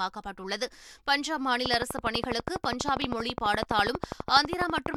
கட்டாயமாக்கப்பட்டுள்ளது பஞ்சாப் மாநில அரசு பணிகளுக்கு பஞ்சாபி மொழி பாடத்தாலும் ஆந்திரா மற்றும்